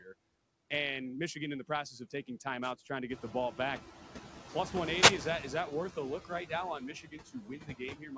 here, and Michigan in the process of taking timeouts trying to get the ball back. Plus 180, is that, is that worth a look right now on Michigan to win the game here, money line?